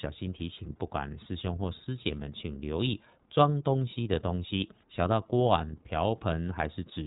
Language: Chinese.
小心提醒，不管师兄或师姐们，请留意装东西的东西，小到锅碗瓢盆，还是纸